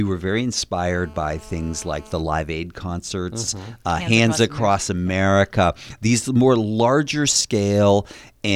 were very inspired by things like the live aid concerts mm-hmm. uh, hands, hands, across, across america. america. these more larger scale